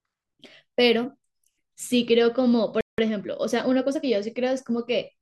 pero sí creo como, por ejemplo, o sea, una cosa que yo sí creo es como que,